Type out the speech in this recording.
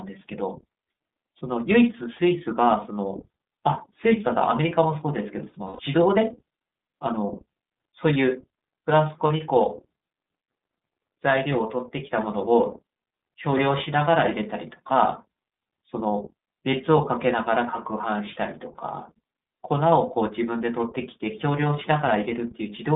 んですけど、その唯一スイスが、その、あ、スイスだ、アメリカもそうですけど、そ自動で、あの、そういうフラスコにこう、材料を取ってきたものを少量しながら入れたりとか、その、熱をかけながら攪拌したりとか、粉をこう自分で取ってきて、計量しながら入れるっていう自動